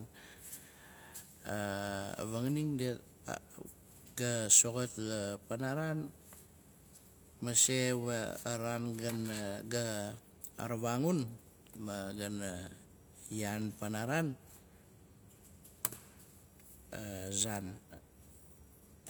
A vanganing ga soxot la panaraan mase wa araan gana ga ravangun, magana yaan panaraan, a zaan.